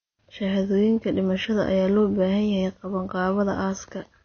Shahaadooyinka dhimashada ayaa loo baahan yahay qabanqaabada aaska.